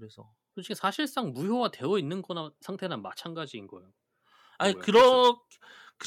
그래서 솔직히 사실상 무효화되어 있는 거나 상태나 마찬가지인 거예요. 아니 그러